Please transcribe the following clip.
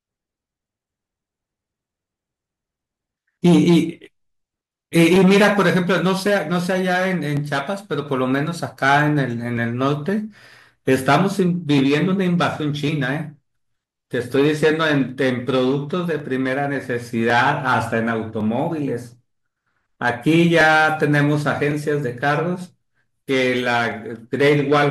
Y, y, y- y mira, por ejemplo, no sé, no sé allá en, en Chiapas, pero por lo menos acá en el, en el norte, estamos in- viviendo una invasión china, ¿eh? Te estoy diciendo en, en productos de primera necesidad, hasta en automóviles. Aquí ya tenemos agencias de carros, que la Great Wall